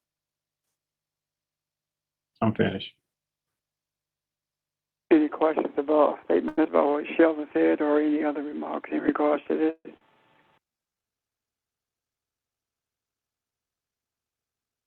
i'm finished any questions about statements about what Sheldon said or any other remarks in regards to this?